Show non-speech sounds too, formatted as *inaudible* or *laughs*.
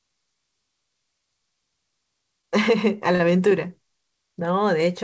*laughs* A la aventura. No, de hecho